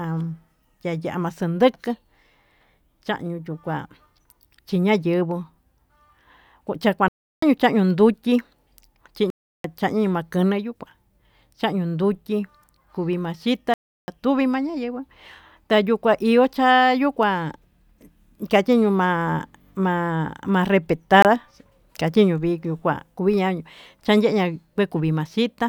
chaya maxanduku chano yuu kuá chinayenguó kucha kuanu xanió chanuun nduchí chinokua kanii machaña yuu kuá chanio nduchi kuni maxita tañii maña yenguá iho ha'a yuu kuá kachiño ma'a ma'a respetanda kachino vikii kua kuña'a yayengua nakuyema'a xhitá.